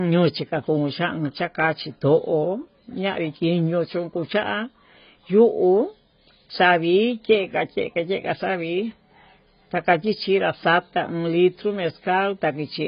chonka chii unchan chakachi to'ó, ñavii ken ya'a yukuu cha'a yuu xavii yeka yeka savii xakayichi ya'a xata litro mezcal takichin